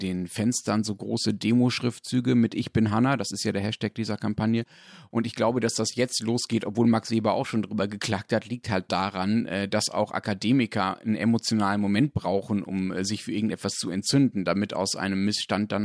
den Fenstern so große Demoschriftzüge mit Ich bin Hanna, das ist ja der Hashtag dieser Kampagne. Und ich glaube, dass das jetzt losgeht, obwohl Max Weber auch schon drüber geklagt hat, liegt halt daran, äh, dass auch Akademiker einen emotionalen Moment brauchen, um äh, sich für irgendetwas zu entzünden, damit aus einem Missstand dann